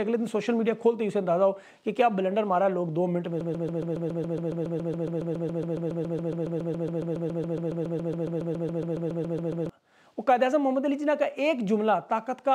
अगले दिन social media खोलते ही उसे अंदाजा हो कि क्या ब्लेंडर मारा लोग दो मिनट में वो कायद अजम मोहम्मद अली जिना का एक जुमला ताकत का